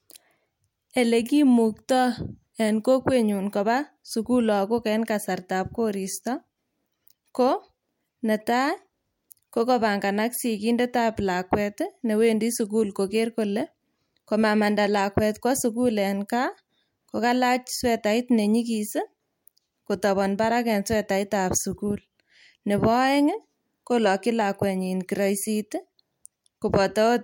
Elekimukto en kokwenyun koba sukul logok en kasartab koristo ko netai kokopanganak sigindetab lakwet ii newendi sukul koker kole komamanda lakwet kwo sukul en gaa kokalach swetait nenyigis kotobon barak en swetaitab sukul. Nebo oeng' ii kolokyi lakwenyin kiroisit ii koboto